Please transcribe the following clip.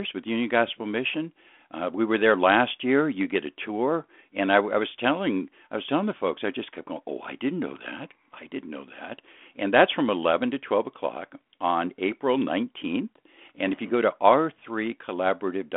with Union Gospel Mission. Uh, we were there last year. You get a tour, and I, I was telling I was telling the folks. I just kept going. Oh, I didn't know that. I didn't know that. And that's from 11 to 12 o'clock on April 19th. And if you go to r3collaborative.org,